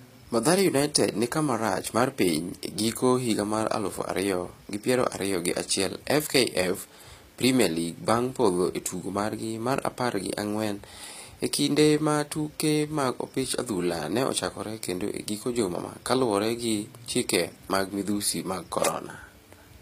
Mathare United ni kama rach mar piny e giko higa mar aluf ariyo gi piero ariyo gi achiel FKF Premier League bang' podho e tugo margi mar apar gi ang'wen e kinde ma tuke mag opich adhula ne ochakre kendo e giko juma ka luwore gi chike mag madhusi mag Corona.